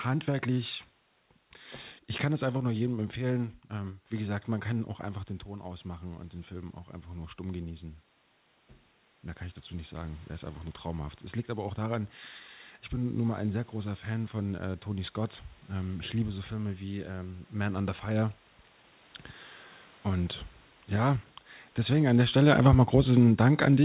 handwerklich, ich kann es einfach nur jedem empfehlen. Ähm, wie gesagt, man kann auch einfach den Ton ausmachen und den Film auch einfach nur stumm genießen. Mehr kann ich dazu nicht sagen. Er ist einfach nur traumhaft. Es liegt aber auch daran, ich bin nun mal ein sehr großer Fan von äh, Tony Scott. Ähm, ich liebe so Filme wie ähm, Man Under Fire. Und ja, deswegen an der Stelle einfach mal großen Dank an dich.